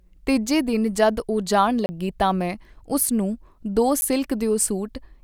ਤੀਜੇ ਦਿਨ ਜਦ ਉਹ ਜਾਣ ਲੱਗੀ ਤਾਂ ਮੈਂ ਉਸ ਨੂੰ ਦੋ ਸਿਲਕ ਦਿਓ ਸੂਟ,